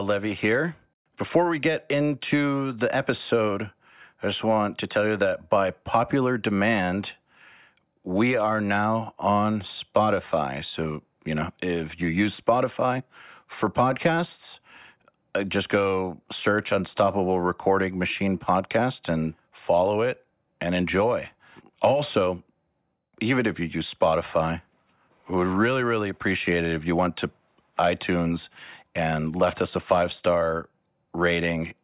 Levi here. Before we get into the episode, I just want to tell you that by popular demand, we are now on Spotify. So, you know, if you use Spotify for podcasts, uh, just go search Unstoppable Recording Machine Podcast and follow it and enjoy. Also, even if you use Spotify, we would really, really appreciate it if you went to iTunes and left us a five star rating